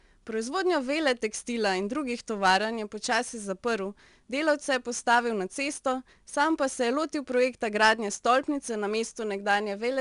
Proizvodnjo Veletekstila in drugih tovarn je počasi zaprl, delavce postavil na cesto, sam pa se lotil projekta gradnje stolpnice na mestu nekdanje